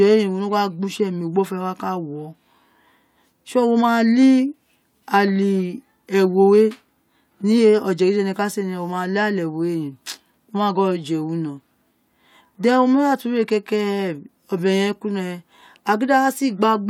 wé n wo nọ gbusi ẹmi ugbọfun rẹ wa ka wóò sọn wo ma li àlẹ ẹwo wé ọjẹ jijẹ ti ẹnẹ ka se ni inọli wo ma la àlẹ ẹwo in wo wa ma gin ọjẹ winọ then wo ma da tu ré kékére obẹ-ẹyẹn ki nọrọn rẹn a gin di awa sé igba-gba